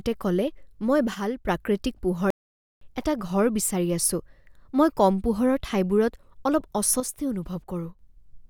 ক'লে মই ভাল প্ৰাকৃতিক পোহৰ এটা ঘৰ বিচাৰি আছোঁ মই কম পোহৰৰ ঠাইবোৰত অলপ অস্বস্তি অনুভৱ কৰোঁ।